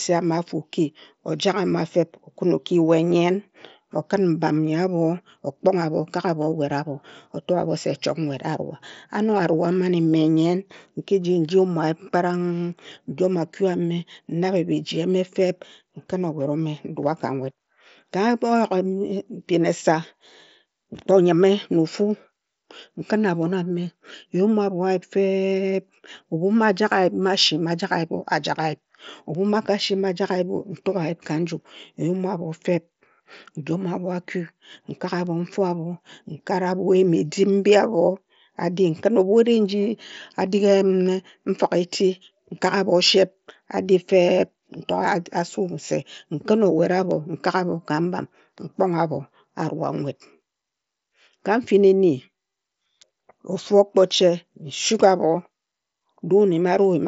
nse amafo oki, ojaghe m ma feb, pokhim oki. We nnyen, okhin mbam nyi abho okpong abho okak abho owet abho. Oto abho se chong nwet, a rua. A nog arua mane mme nyen nki ji nji yume ayip kparang, njome aku a me, nnabe biji eme feb, nkhim owet ome ndua ka nwet. Ka oyoghe mfin esa, nkpo nyime na ofu, nkhin abhon ame, nyume abho ayip fe-eb, ebhu mma ajag ayip, mma esi mma ajag ayipo, ajag. Ebhu mma aka si mma ajag ayip o, ntuk ayip ka nju nyume abho feb. Njome abho aku, nkak abho nfo abho, nkare abho eyim edim mbi abho adi. khim ebhu eri nji adig nfik eti, nkak abho osep, adi feb, nto a su nse, nkhin owet abho nkak abho ka mban, nkpong abha, arua nwet. ka mfin eri. ofu okpo che, nsuk abho 'uun nyimi arue,